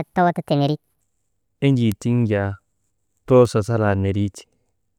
tawa ta teneri, enjii tiŋ jaa too sasalaa neriiti,